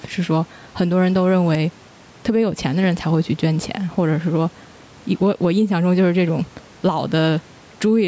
是说，很多人都认为特别有钱的人才会去捐钱，或者是说我我印象中就是这种老的 Jewish